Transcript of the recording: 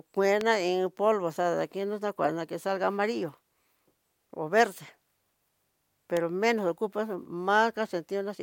kuena iin polvo xadakina kuana que salga amarrillo, o verde pero menos ocupa eso más gaxtitiona